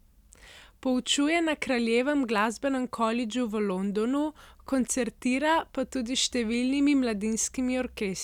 Poučuje na Kraljevem glasbenem kolidžu v Londonu, koncertira pa tudi s številnimi mladinskimi orkestri.